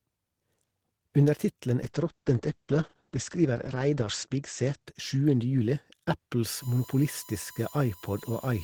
Under tittelen "Et råttent eple" beskriver Reidar Spigseth 7. juli Apples monopolistiske iPod- og